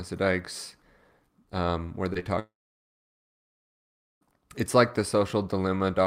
Dykes, um, where they talk It's like the Social Dilemma